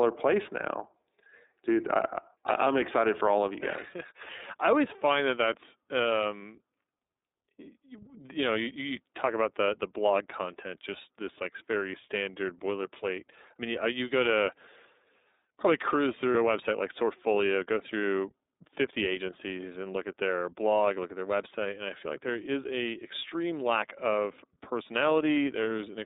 place now, dude. I, am excited for all of you guys. I always find that that's, um, you, you know, you, you talk about the the blog content, just this like very standard boilerplate. I mean, you, you go to probably cruise through a website like Sortfolio, go through 50 agencies and look at their blog, look at their website, and I feel like there is a extreme lack of personality. There's an